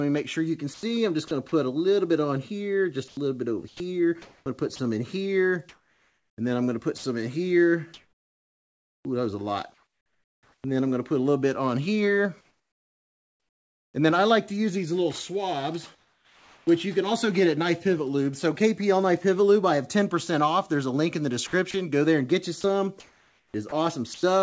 me make sure you can see. I'm just going to put a little bit on here, just a little bit over here. I'm going to put some in here. And then I'm going to put some in here. Ooh, that was a lot. And then I'm going to put a little bit on here. And then I like to use these little swabs, which you can also get at Knife Pivot Lube. So KPL Knife Pivot Lube, I have 10% off. There's a link in the description. Go there and get you some. It is awesome stuff.